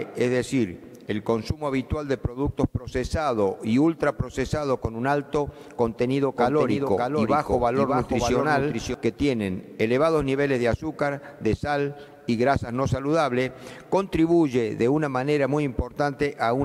es decir, el consumo habitual de productos procesados y ultraprocesados con un alto contenido calórico y bajo valor nutricional que tienen elevados niveles de azúcar, de sal, y grasas no saludables, contribuye de una manera muy importante a una